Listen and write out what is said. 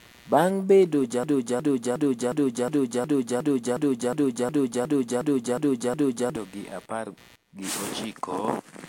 bang bendo jaloch gi apar gi ochiko,